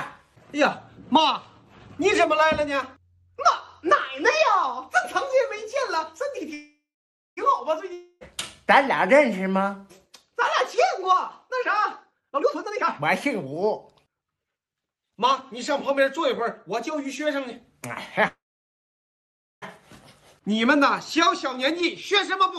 哎呀妈，你怎么来了呢？妈，奶奶呀。长时间没见了，身体挺好吧？最咱俩认识吗？咱俩见过，那啥，老刘屯子那啥，我我姓吴。妈，你上旁边坐一会儿，我教育学生呢。哎呀，你们呐，小小年纪学什么不